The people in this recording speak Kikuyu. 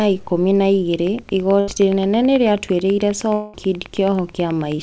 na ikũmi na igĩrĩ , igoti rinene niriatuiriire Somkid kioho kia maisha.